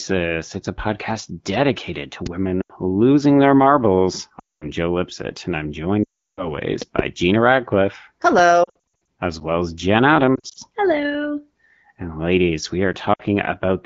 Crisis. It's a podcast dedicated to women losing their marbles. Joe Lipsett, and I'm joined, always, by Gena Radcliffe. Hello. As well as Jenn Adams. Hello. And ladies, we are talking about